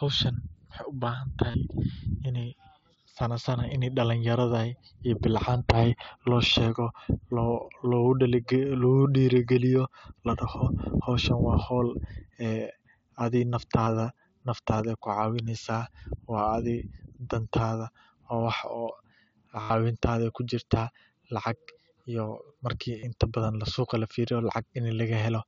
Xoshan waxy ubahantahay ina saana saana dalinyarad iyo bilcanta lo shego logu dirkaliyo ladaho xoshan wa xol, adiga naftada ku cawinaysah wa adiga dantada wa adiga cawintada adiga kujirtah lacag iyo marki inta badan la sogali firiyo lacag laga helo